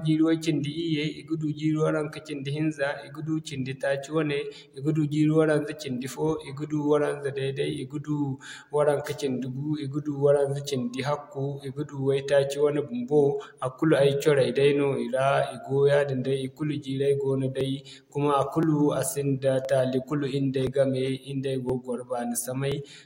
jiiri way-cindi iyye, i ga du jiiri waranka cindi hinza, i ga du cindi-taaci wane, i ga du jiiri waranza cindi-fo i ga du waranza dai-dai, i ga du waranka cindi-gu, i ga du waranza cindi-hakku, i ga du way-taaci wane bumbo a kulu ay coray day no i ra i go yaadin day ikulu jiiray goono day, kuma a kulu a sinda taali Kulu nday game, nday go gwaro baani samay